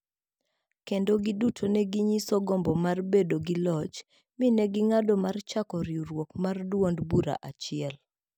Kendo giduto ne ginyiso gombo mar bedo gi loch, mi ne ging'ado mar chako riwruok mar duond bura achiel.